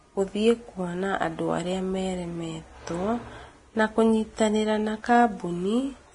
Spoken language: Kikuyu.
gũthiĩ kũona andũ arĩa meeremetwo na kũnyitanĩra na kambuni